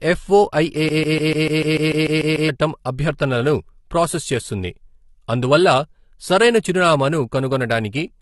FOIA చట్టం అభ్యర్థనలను process చేస్తుంది, అందువల్ల సరైన చిరునామాను కనుగొనడానికి